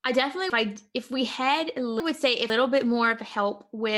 I definitely would say if I if we had a little bit more of help with